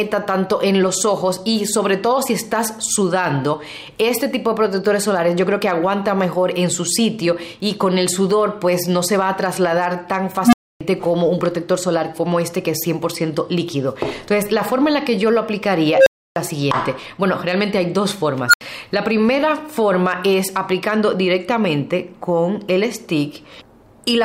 meta tanto en los ojos y sobre todo si estás sudando, este tipo de protectores solares yo creo que aguanta mejor en su sitio y con el sudor pues no se va a trasladar tan fácilmente como un protector solar como este que es 100% líquido. Entonces la forma en la que yo lo aplicaría la siguiente. Bueno, realmente hay dos formas. La primera forma es aplicando directamente con el stick y la